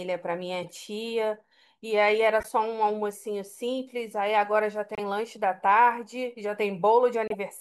para minha tia? E aí era só um almocinho simples, aí agora já tem lanche da tarde, já tem bolo de